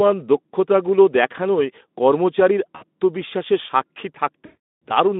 দক্ষতাগুলো দেখানোয় কর্মচারীর আত্মবিশ্বাসের সাক্ষী থাকতে দারুণ